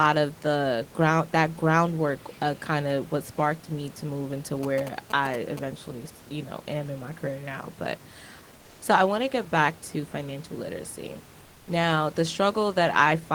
lot of the ground that groundwork uh, kind of what sparked me to move into where I eventually you know am in my career now. But so I want to get back to financial literacy. Now, the struggle that I